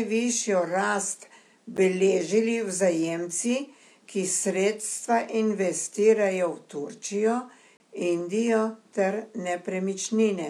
najvišjo rast beležili vzajemci, ki sredstva investirajo v Turčijo, Indijo ter nepremičnine.